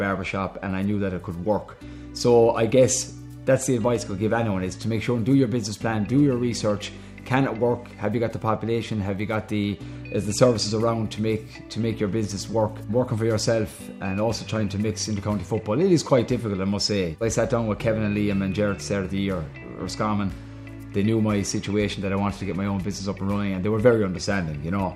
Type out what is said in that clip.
barbershop and I knew that it could work. So I guess that's the advice I could give anyone is to make sure and do your business plan, do your research. Can it work? Have you got the population? Have you got the is the services around to make to make your business work? Working for yourself and also trying to mix into county football. It is quite difficult, I must say. I sat down with Kevin and Liam and Jared at the start of the year, or Scarman they knew my situation that I wanted to get my own business up and running and they were very understanding, you know.